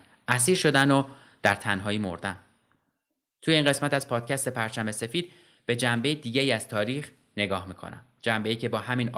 اسیر شدن و در تنهایی مردن توی این قسمت از پادکست پرچم سفید به جنبه دیگه ای از تاریخ نگاه میکنم جنبه ای که با همین